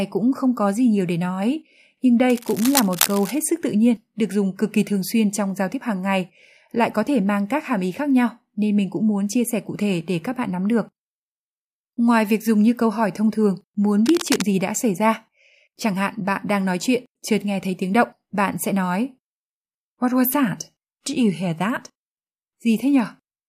cũng không có gì nhiều để nói, nhưng đây cũng là một câu hết sức tự nhiên, được dùng cực kỳ thường xuyên trong giao tiếp hàng ngày, lại có thể mang các hàm ý khác nhau, nên mình cũng muốn chia sẻ cụ thể để các bạn nắm được. Ngoài việc dùng như câu hỏi thông thường, muốn biết chuyện gì đã xảy ra. Chẳng hạn bạn đang nói chuyện, chợt nghe thấy tiếng động, bạn sẽ nói What was that? Did you hear that? Gì thế nhở?